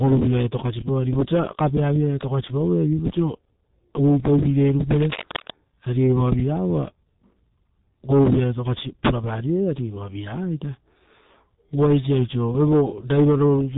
goruvira etokasi pau, ari kapea-a vira etokasi erupere. Ari evoa evoa viraga uva goruvira etokasi puraparivere ari evoa viragaita. Uva eisa oiso evo raiva